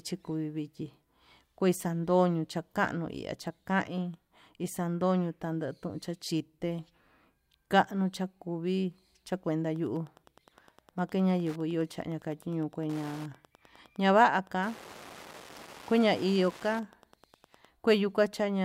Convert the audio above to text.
chikuvi vikii, kuexandoño chakaño hi ñachakain xandoño takeyu chi chité kanuu chakuvi chakuenta yuu makeña yeguu yuu chaka chakiño kuenta ña'a ñavaka kueña iho ka'a kuyuu kua chaña'a,